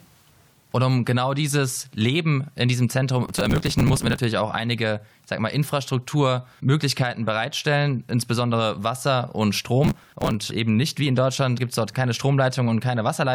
Und um genau dieses Leben in diesem Zentrum zu ermöglichen, mussten wir natürlich auch einige sag mal, Infrastrukturmöglichkeiten bereitstellen, insbesondere Wasser und Strom. Und eben nicht wie in Deutschland gibt es dort keine Stromleitungen und keine